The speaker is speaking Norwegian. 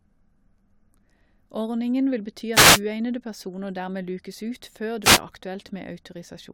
Ordningen vil bety at uegnede personer dermed lukes ut før det blir aktuelt med autorisasjon.